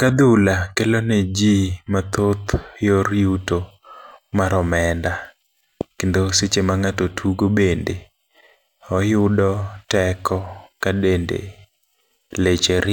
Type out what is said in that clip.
adhula kelo ne ji mathoth yor yuto mar omenda. Kendo seche ma ng'ato tugo bende, oyudo teko ka dende leche